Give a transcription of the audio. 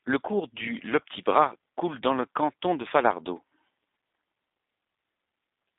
Le cours du Le Petit Bras coule dans le canton de Falardeau.